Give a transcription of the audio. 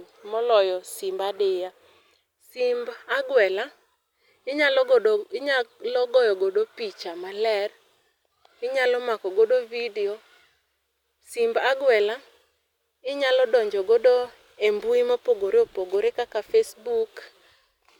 moloyo simb adiya. Simb aguela inyalo goyo godo picha maler, inyalo makogodo vidio, simb aguela inyalo donjo godo e mbui mopogore opogore kaka facebook,